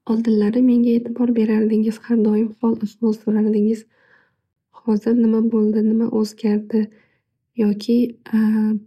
Oldinlari menga etibor berardingiz hol ahvol so'rardingiz. Hozir nima bo'ldi nima o'zgardi yoki